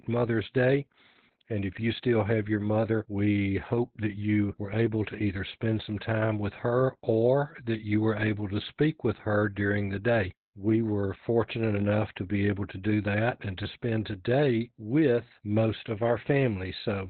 Mother's Day. And if you still have your mother, we hope that you were able to either spend some time with her or that you were able to speak with her during the day. We were fortunate enough to be able to do that and to spend today with most of our family. So